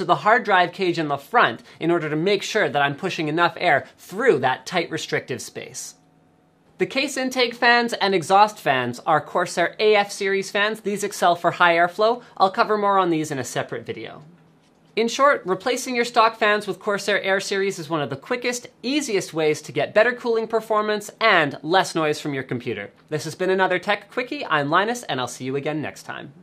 the hard drive cage in the front in order to make sure that I'm pushing enough air through that tight restrictive space. The case intake fans and exhaust fans are Corsair AF series fans. These excel for high airflow. I'll cover more on these in a separate video. In short, replacing your stock fans with Corsair Air Series is one of the quickest, easiest ways to get better cooling performance and less noise from your computer. This has been another Tech Quickie. I'm Linus, and I'll see you again next time.